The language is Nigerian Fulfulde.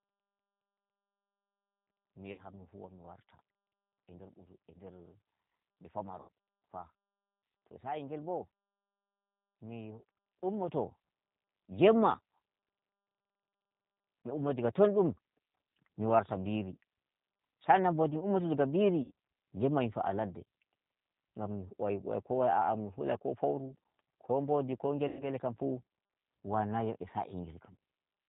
mi yaha mi huwa mi warta e nder quru ender mi famaro fa. To sa'iyel ngel bo mi ummoto Jemma, mi ummoya diga ton dum mi warta biri, sa'an nan bo to mi ummoto daga biri jemma mi fa'a ladde, ngam wai wai ki wai a'a mi hulai ko fouru ko nbodi ko ngel ngele kam fu wannayi yam e sa'iyel ngel kam,